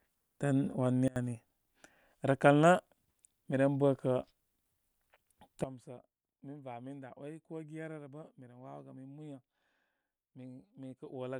Dam wan ni ani. Rəkl nə mi ren bə kə tomsə minva min dá ‘way ko gerarə bə mi ren wawogə min wuye. Min min kə oləgə